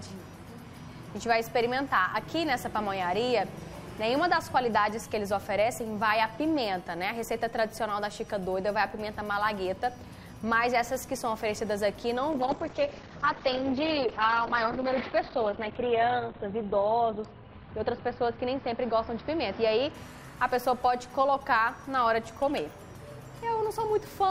A gente vai experimentar. Aqui nessa pamonharia, Nenhuma das qualidades que eles oferecem vai a pimenta, né? A receita tradicional da Chica Doida vai a pimenta malagueta, mas essas que são oferecidas aqui não vão porque atende ao maior número de pessoas, né? Crianças, idosos e outras pessoas que nem sempre gostam de pimenta. E aí a pessoa pode colocar na hora de comer. Eu não sou muito fã